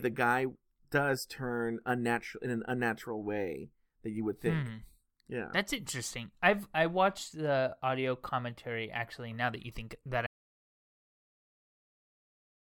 the guy does turn unnatural in an unnatural way that you would think. Hmm. Yeah. That's interesting. I've I watched the audio commentary actually now that you think that